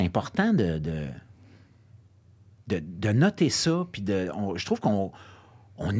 important de, de, noter ça. Puis de, je trouve qu'on on